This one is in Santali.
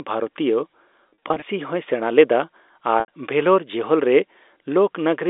ᱵᱷᱟᱨᱚᱛᱤᱭᱚ ᱯᱟᱹᱨᱥᱤ ᱦᱚᱸᱭ ᱥᱮᱬᱟ ᱞᱮᱫᱟ ᱟᱨ ᱵᱷᱮᱞᱳᱨ ᱡᱤᱦᱚᱞ ᱨᱮ ᱞᱳᱠ ᱱᱚᱜᱚᱨᱤ